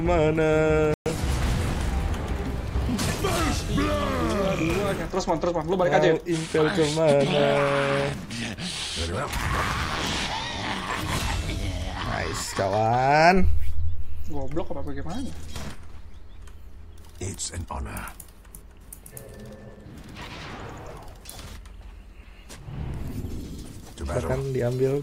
kemana? Terus man, terus man, lu balik aja. impel kemana? Nice, kawan. Goblok apa bagaimana? It's an honor. Silahkan diambil